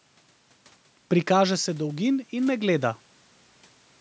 Prikaže se Dolgin in me gleda.